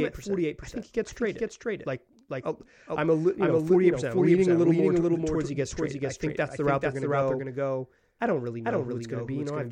at 48%. I think he gets traded. Like I'm a you know 48%. I'm leaning a little more t- towards he gets traded. I think that's the route they're going to go. I don't really know who it's going to